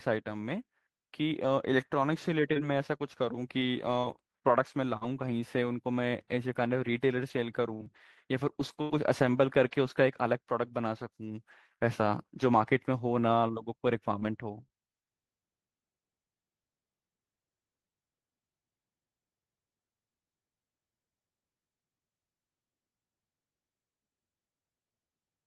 item में कि electronics से रिलेटेड मैं ऐसा कुछ करूँ कि प्रोडक्ट्स मैं लाऊं कहीं से उनको मैं ऐसे काइंड ऑफ रिटेलर सेल करूँ या फिर उसको कुछ असेंबल करके उसका एक अलग प्रोडक्ट बना सकूँ ऐसा जो मार्केट में हो ना लोगों को रिक्वायरमेंट हो